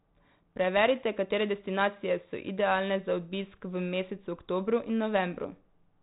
Preverite, katere destinacije so idealne za obisk v mesecu oktobru in novembru.